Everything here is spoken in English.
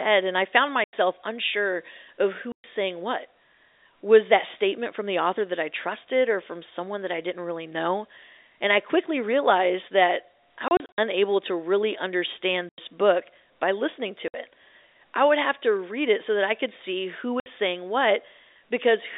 said, and I found myself unsure of who saying what was that statement from the author that I trusted or from someone that I didn't really know? And I quickly realized that I was unable to really understand this book by listening to it. I would have to read it so that I could see who was saying what because who